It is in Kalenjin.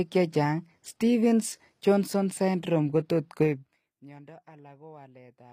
chemachang' Stevens Johnson syndrome kotot koib mionndo ala ko waleet